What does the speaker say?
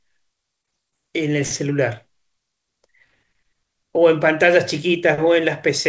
en el celular. o en pantallas chiquitas o en las PC.